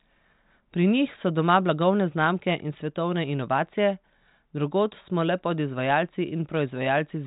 Pri njih so doma blagovne znamke in svetovne inovacije, drugod smo le podizvajalci in proizvajalci